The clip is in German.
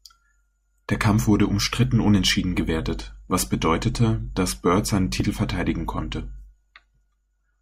Der Kampf wurde umstritten unentschieden gewertet, was bedeutete, dass Byrd seinen Titel verteidigen konnte.